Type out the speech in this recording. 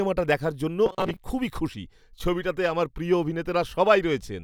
সিনেমাটা দেখার জন্য আমি খুবই খুশি। ছবিটাতে আমার প্রিয় অভিনেতারা সবাই রয়েছে্ন।